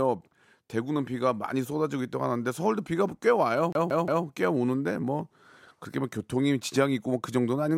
대구는 비가 많이 쏟아지고 있다고 하는데 서울도 비가 꽤 와요. 꽤 오는데 뭐 그렇게 막 뭐 교통이 지장이 있고 뭐 그 정도는 아닌